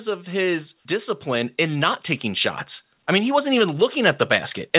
of his discipline in not taking shots. I mean, he wasn't even looking at the basket. And we